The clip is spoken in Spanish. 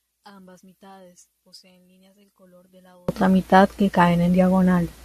Ambas mitades poseen líneas del color de la otra mitad que caen en diagonal.